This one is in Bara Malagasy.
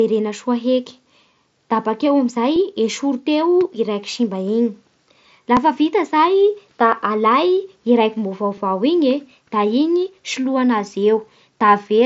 jerena soa heky, da beko esory teo e raiky simba igny? Lafa vita zay da alay eraiky mbo vaovao igny e, da igny soloa agnazy eo, da avery